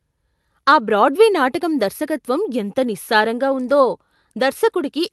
ఆ బ్రాడ్వే నాటకం దర్శకత్వం ఎంత నిస్సారంగా ఉందో. దర్శకుడికి